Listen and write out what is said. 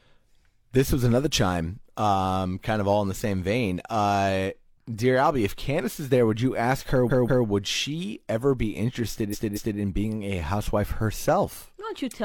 This was another chime, um, kind of all in the same vein. Uh, dear Albie, if Candace is there, would you ask her, would she ever be interested in being a housewife herself? Why don't you tell